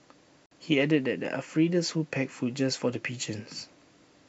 he added that there are feeders who pack food just for the pigeons